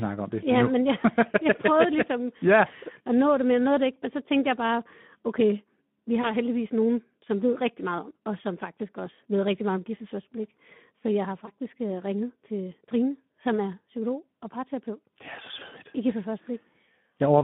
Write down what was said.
snakker om det Ja, nu. men jeg, jeg prøvede ligesom ja. at nå det, men jeg nåede det ikke. Men så tænkte jeg bare, okay, vi har heldigvis nogen, som ved rigtig meget om, og som faktisk også ved rigtig meget om gift i første blik. Så jeg har faktisk øh, ringet til Trine, som er psykolog og parterapeut. Det er så svedigt. Ikke for første blik. Jeg overvejede